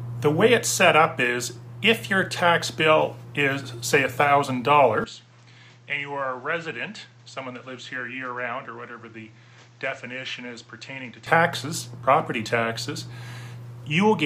The way it's set up is, if your tax bill is, say, $1,000, and you are a resident, someone that lives here year-round, or whatever the definition is pertaining to taxes, property taxes, you will